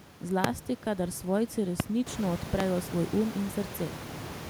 Zlasti, kadar svojci resnično odprejo svoj um in srce.